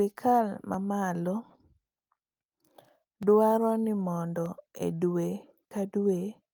sirkal mamalo dwaro ni mondo e dwe ka dwe